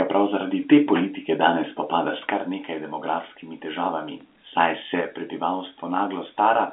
prav zaradi te politike danes spopada s kar nekaj demografskimi težavami, saj se prebivalstvo naglo stara,